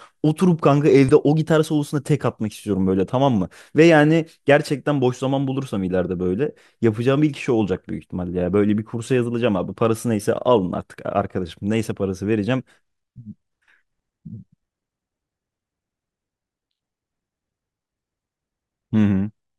oturup kanka evde o gitar solosuna tek atmak istiyorum böyle tamam mı? Ve yani gerçekten boş zaman bulursam ileride böyle yapacağım ilk şey olacak büyük ihtimalle ya. Böyle bir kursa yazılacağım abi. Parası neyse alın artık arkadaşım. Neyse parası vereceğim. Hı hı.